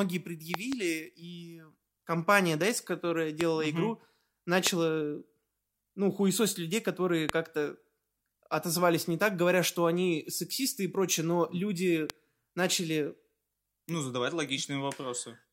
предъявили, и компания DICE, которая делала угу. игру, начала ну, хуесосить людей, которые как-то отозвались не так, говоря, что они сексисты и прочее, но люди начали... Ну, задавать логичные вопросы.